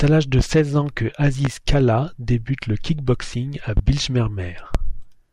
à l'âge de seize ans que Aziz Kallah débute le kickboxing à Bijlmermeer.